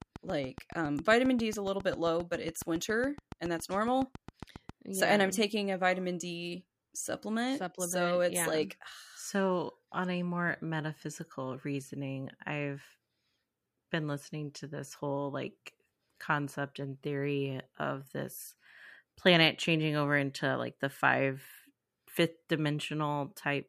Like um, vitamin D is a little bit low, but it's winter and that's normal. Yeah. So, and I'm taking a vitamin D supplement. supplement so it's yeah. like. so, on a more metaphysical reasoning, I've been listening to this whole like concept and theory of this planet changing over into like the five, fifth dimensional type